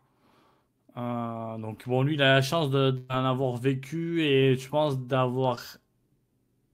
Euh, donc bon, lui, il a la chance d'en avoir vécu et je pense d'avoir